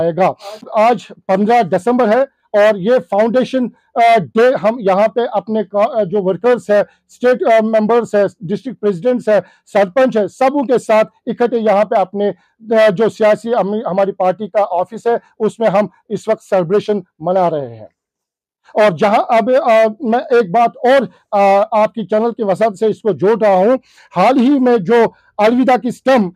جائے گا آج پندرہ دسمبر ہے اور یہ فاؤنڈیشن ڈے ہم یہاں پہ اپنے جو ورکرز ہے ڈسٹرکٹ پریزیڈنٹس ہے سرپنچ ہے سب کے ساتھ اکٹھے یہاں پہ اپنے جو سیاسی ہماری پارٹی کا آفس ہے اس میں ہم اس وقت سیلیبریشن منا رہے ہیں اور جہاں اب میں ایک بات اور آپ کی چینل کی وسط سے اس کو جوڑ رہا ہوں حال ہی میں جو الوداع کی سٹم